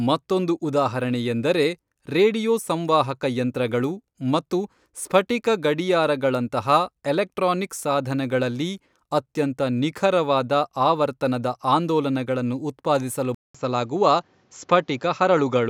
ಮತ್ತೊಂದು ಉದಾಹರಣೆಯೆಂದರೆ, ರೇಡಿಯೋ ಸಂವಾಹಕ ಯಂತ್ರಗಳು ಮತ್ತು ಸ್ಫಟಿಕ ಗಡಿಯಾರಗಳಂತಹ ಎಲೆಕ್ಟ್ರಾನಿಕ್ ಸಾಧನಗಳಲ್ಲಿ ಅತ್ಯಂತ ನಿಖರವಾದ ಆವರ್ತನದ ಆಂದೋಲನಗಳನ್ನು ಉತ್ಪಾದಿಸಲು ಬಳಸಲಾಗುವ ಸ್ಫಟಿಕ ಹರಳುಗಳು.